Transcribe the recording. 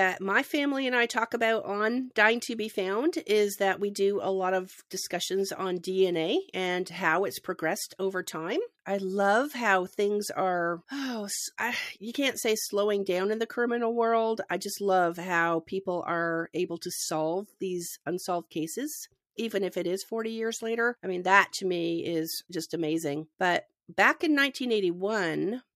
that my family and I talk about on Dying to Be Found is that we do a lot of discussions on DNA and how how it's progressed over time. I love how things are, oh, I, you can't say slowing down in the criminal world. I just love how people are able to solve these unsolved cases even if it is 40 years later. I mean, that to me is just amazing. But Back in 1981,